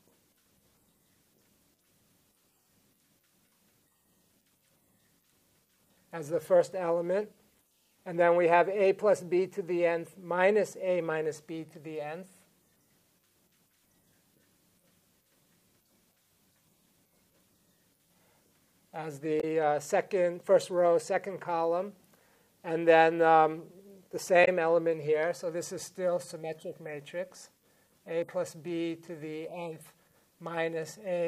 as the first element. And then we have a plus b to the nth minus a minus b to the nth. as the uh, second, first row, second column. And then um, the same element here. So this is still symmetric matrix. a plus b to the nth minus a